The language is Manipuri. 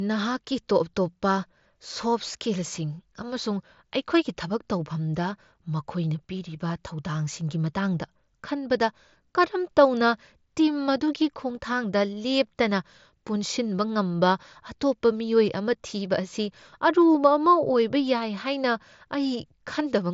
ꯅꯍꯥꯛꯀꯤ ꯇꯣꯞ ꯇꯣꯞꯄ ꯁꯣꯐꯠ ꯁ꯭ꯀꯤꯜꯁꯤꯡ ꯑꯃꯁꯨꯡ ꯑꯩꯈꯣꯏꯒꯤ ꯊꯕꯛ ꯇꯧꯐꯝꯗ ꯃꯈꯣꯏꯅ ꯄꯤꯔꯤꯕ ꯊꯧꯗꯥꯡꯁꯤꯡꯒꯤ ꯃꯇꯥꯡꯗ ꯈꯟꯕꯗ ꯀꯔꯝ ꯇꯧꯅ ꯇꯤꯝ ꯑꯗꯨꯒꯤ ꯈꯣꯡꯊꯥꯡꯗ ꯂꯦꯞꯇꯅ ꯄꯨꯟꯁꯤꯟꯕ ꯉꯝꯕ ꯑꯇꯣꯞꯄ ꯃꯤꯑꯣꯏ ꯑꯃ ꯊꯤꯕ ꯑꯁꯤ ꯑꯔꯨꯕ ꯑꯃ ꯑꯣꯏꯕ ꯌꯥꯏ ꯍꯥꯏꯅ ꯑꯩ ꯈꯟꯗꯕ